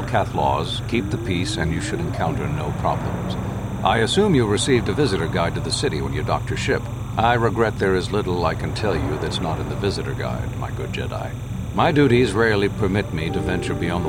Selkath laws, keep the peace, and you should encounter no problems. I assume you received a visitor guide to the city when you docked your ship. I regret there is little I can tell you that's not in the visitor guide, my good Jedi. My duties rarely permit me to venture beyond the